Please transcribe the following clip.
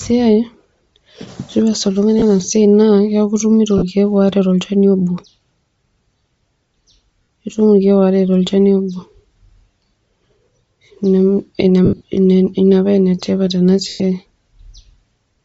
ashu pees oltung'ni enasiai na, keaku itumito irkiek aare tolchani obo, itum irkiek aare tolchani obo, ina paa enetipat enasiai